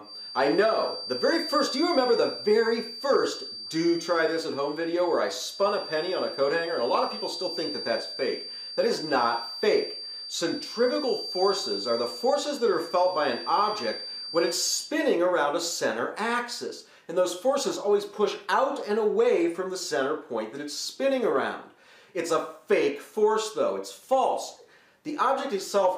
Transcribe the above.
I know, the very first, do you remember the very first do try this at home video where I spun a penny on a coat hanger? And a lot of people still think that that's fake. That is not fake. Centrifugal forces are the forces that are felt by an object when it's spinning around a center axis. And those forces always push out and away from the center point that it's spinning around. It's a fake force, though. It's false. The object itself